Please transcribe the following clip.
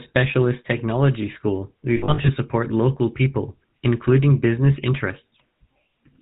specialist technology school we want to support local people, including business interests.